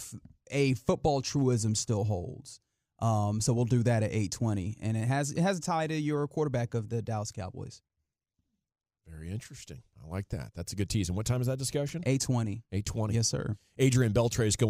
a football truism still holds. Um, so we'll do that at 8:20, and it has it has a tie to your quarterback of the Dallas Cowboys. Very interesting. I like that. That's a good tease. And what time is that discussion? 820. 820. Yes, sir. Adrian Beltre is going